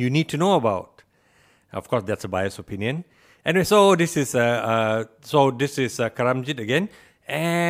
you need to know about. Of course, that's a biased opinion. Anyway, so this is uh, uh, so this is uh, Karamjit again, and